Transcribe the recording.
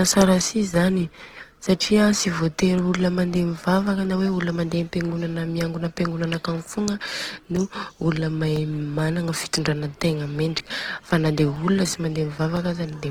tsara si zany, satria tsy vôtery olona mandeha mivavaka na hoe olona mandeha ampengonana miangona ampengonana akagny fogna no olona mae managna fitindrantegna mendrika fa nade olona tsy mivavaka de